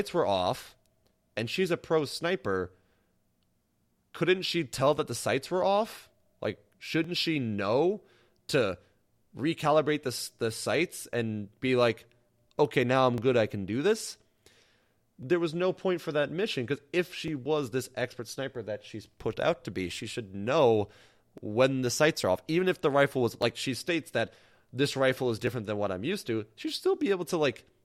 were off and she's a pro sniper, couldn't she tell that the sights were off? Like, shouldn't she know to recalibrate the, the sights and be like, okay, now I'm good, I can do this? there was no point for that mission because if she was this expert sniper that she's put out to be, she should know when the sights are off. Even if the rifle was like she states that this rifle is different than what I'm used to, she should still be able to like